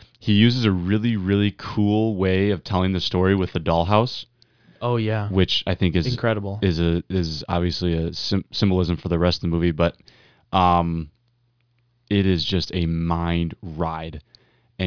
He uses a really really cool way of telling the story with the dollhouse. Oh yeah, which I think is incredible. Is a is obviously a sim- symbolism for the rest of the movie, but um, it is just a mind ride and